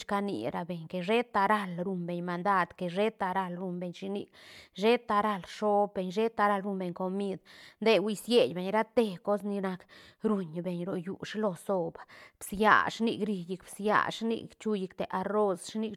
ca ni ra beñ que sheta ral rumbeñ mandad que sheta ral rumbeñ shi nic sheta ral rsoob beñ sheta ral rumbeñ comid nde hui siet beñ ra te cos ni nac rumbeñ ro llú shilo sood bsia shi nic rii llic bsia shi nic chu llicte arroz shi nic